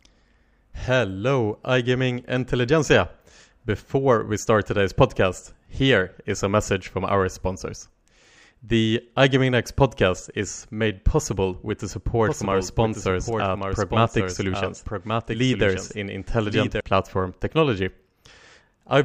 Hello, iGaming Intelligentsia. Before we start today's podcast, here is a message from our sponsors. The iGaming podcast is made possible with the support from our sponsors at Pragmatic Solutions, leaders in intelligent platform technology. I've